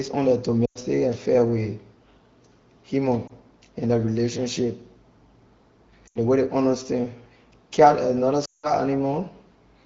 on the domestic affair with human and their relationship ley way ley understand cat la another smart animal